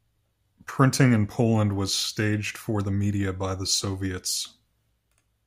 Printing in Poland was staged for the media by the Soviets.